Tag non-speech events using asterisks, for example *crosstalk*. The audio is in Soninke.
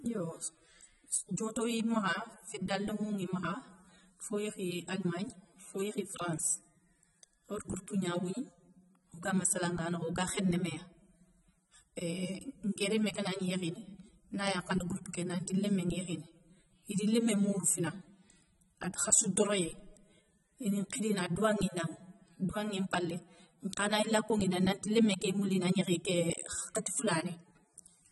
Yo *hesitation* dioto yi makha, féda lémou nŋi makha, fo yékhi almagne, fo yékhi france. Or groupe gna wougni, oga massalanŋa nokho, oga khéné méya, euuhh nké rémé gani yékhini na yankhandi groupe ké nanti lémé nŋa yékhini, idi lémé mourou fina, ad khassou doroyé, ini nkhiri ina douwanŋi ndaŋa, douwanŋé mpalé nkhana yila koni danŋa nanti lémé kéy mouli ina gnékhi ké hakhati foulané,